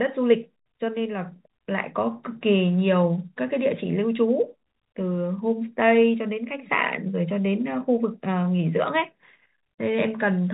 đất du lịch cho nên là lại có cực kỳ nhiều các cái địa chỉ lưu trú từ homestay cho đến khách sạn rồi cho đến ờ, khu vực ờ, nghỉ dưỡng ấy Thế nên em cần